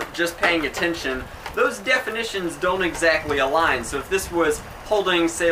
just paying attention, those definitions don't exactly align. So if this was holding, say,